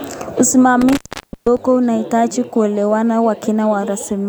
Usimamizi udongo unahitaji uelewa wa kina wa rasilimali.